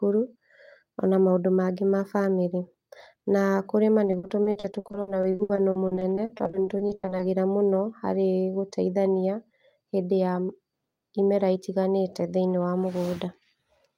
ona maũndũ mangĩ ma bamĩrĩ. Na kũrĩma nĩ gũtũmĩte tũkorwo na wĩiguano mũnene tondũ nĩ tũnyitanagĩra mũno harĩ gũteithania handĩ ya imera itiganĩte thĩiniĩ wa mũgũnda.